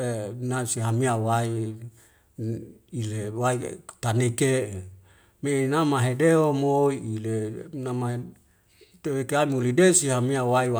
nae sihamia wae en' irer waik ek tana ike'e me nama hedoho moi'i le namaim teweka muli desi hamea wae